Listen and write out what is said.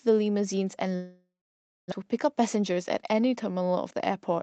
the limousines and will pick up passengers at any terminal of the airport